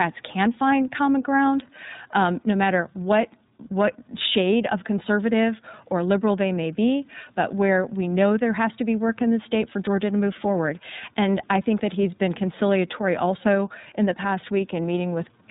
can find common ground, um, no matter what what shade of conservative or liberal they may be, but where we know there has to be work in the state for Georgia to move forward. And I think that he's been conciliatory also in the past week in meeting with